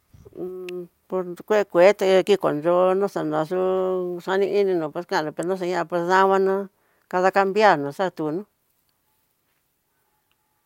por chu kue kuete, kikonyono xanra yu'ú xani ininró pues ka xaña'a pues namaná, cadacambiar naxatuni.